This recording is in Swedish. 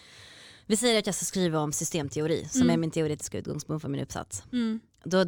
vi säger att jag ska skriva om systemteori som mm. är min teoretiska utgångspunkt för min uppsats. Mm. Då,